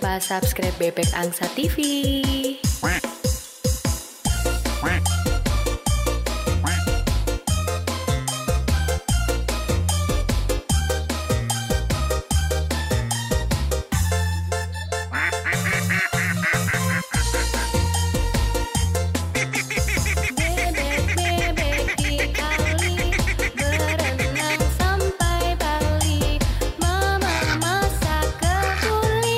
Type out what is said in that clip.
lupa subscribe Bebek Angsa TV.